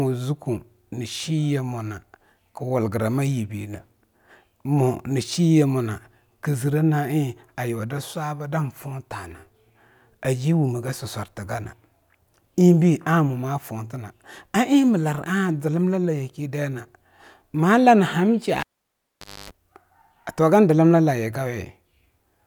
zukou nshiye muna kwulgramayibine, monshiye muna kzre na'a eing ayuwa da swaba dan fontana, aji yuwaga suswartagna. Eingbei ammo mafontna, ar eing mlar zlmlla yaki daina mala na ham jalada, atueagan zlmllayi gawi?